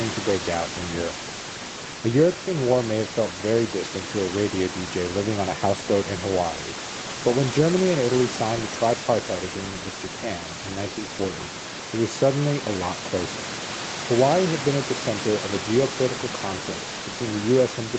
to break out in Europe. A European war may have felt very distant to a radio DJ living on a houseboat in Hawaii, but when Germany and Italy signed the tripartite agreement with Japan in 1940, it was suddenly a lot closer. Hawaii had been at the center of a geopolitical conflict between the US and